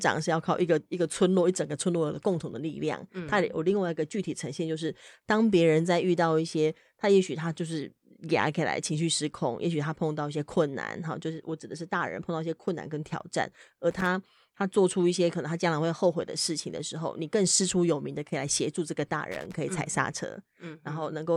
长是要靠一个一个村落、一整个村落的共同的力量。嗯，他有另外一个具体呈现就是，当别人在遇到一些，他也许他就是也也可以来情绪失控，也许他碰到一些困难，哈，就是我指的是大人碰到一些困难跟挑战，而他他做出一些可能他将来会后悔的事情的时候，你更师出有名的可以来协助这个大人，可以踩刹车，嗯，然后能够